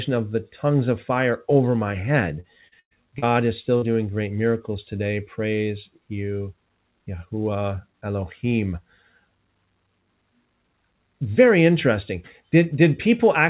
of the tongues of fire over my head. God is still doing great miracles today. Praise you, Yahuwah Elohim. Very interesting. Did did people